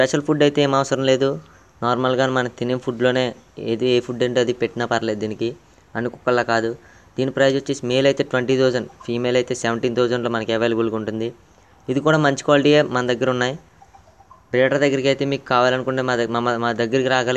special food అయితే ఏం అవసరం లేదు నార్మల్గా మనం తినే ఫుడ్లోనే ఏది ఏ ఫుడ్ అంటే అది పెట్టినా పర్లేదు దీనికి అన్ని కుక్కల్లా కాదు దీని ప్రైస్ వచ్చేసి మేల్ అయితే ట్వంటీ థౌజండ్ ఫీమేల్ అయితే సెవెంటీన్ థౌజండ్లో మనకి అవైలబుల్గా ఉంటుంది ఇది కూడా మంచి క్వాలిటీయే మన దగ్గర ఉన్నాయి బ్రీడర్ దగ్గరికి అయితే మీకు కావాలనుకుంటే మా దగ్గర మా దగ్గరికి రాగలిగే